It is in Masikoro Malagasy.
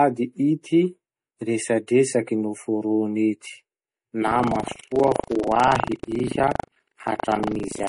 ity resadresaky noforony ity: Nama soa ho ahy iha hatraminizay.